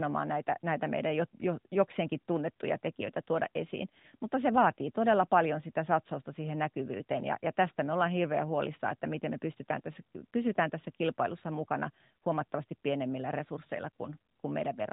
nimenomaan näitä, näitä meidän jo, jo, jokseenkin tunnettuja tekijöitä tuoda esiin. Mutta se vaatii todella paljon sitä satsausta siihen näkyvyyteen ja, ja tästä me ollaan hirveän huolissa, että miten me pystytään tässä, pysytään tässä kilpailussa mukana huomattavasti pienemmillä resursseilla kuin, kuin meidän